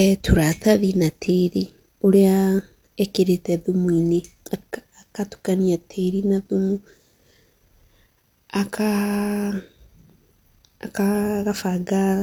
tũratathi na tĩĩri ũrĩa ekĩrĩte thumuinĩ, agatukania tĩĩri na thumu, agabanga